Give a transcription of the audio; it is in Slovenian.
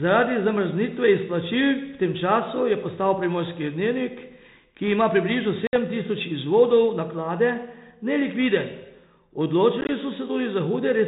Zaradi zamrznitve izplačil v tem času je postal Primorski dnevnik, ki ima približno sedem tisoč izvodov naklade, nelikviden, odločili so se tudi za hude